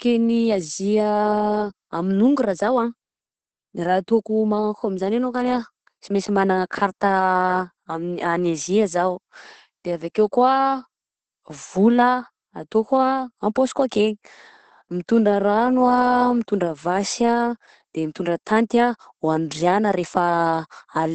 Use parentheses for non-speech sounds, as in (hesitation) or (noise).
an'Azia (hesitation) amin'ny hongora zaho a, raha ataoko homaniko amin'izany longany, sy mainsy manana carte (hesitation) amin'- an'Azia zaho, de avy akeo vola ataoko a am-paosiko akegny ragno a, mitondra vasy a, de mitondra tenty a hoandriagna refa alina